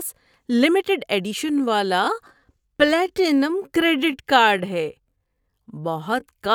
Limited edition والا platinum credit card ہے۔ بہت